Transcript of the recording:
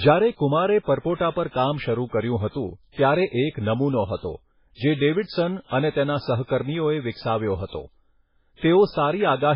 જ્યારે કુમારે પરપોટા પર કામ શરૂ કર્યું હતું, ત્યારે એક નમૂનો હતો, જે ડેવિડસન અને તેના સહકર્મીઓએ વિકસાવ્યો હતો, તેઓ સારી આગાહીઓ